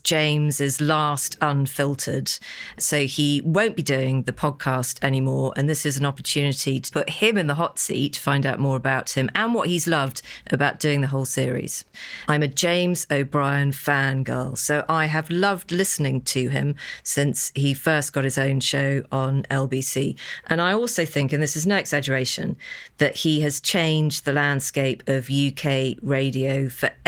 James's last unfiltered. So he won't be doing the podcast anymore. And this is an opportunity to put him in the hot seat, find out more about him and what he's loved about about doing the whole series. I'm a James O'Brien fangirl, so I have loved listening to him since he first got his own show on LBC. And I also think, and this is no exaggeration, that he has changed the landscape of UK radio forever